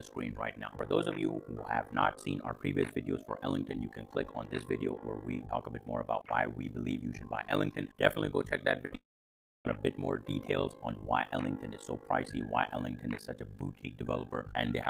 screen right now. For those of you who have not seen our previous videos for Ellington, you can click on this video where we talk a bit more about why we believe you should buy Ellington. Definitely go check that video a bit more details on why Ellington is so pricey, why Ellington is such a boutique developer, and they have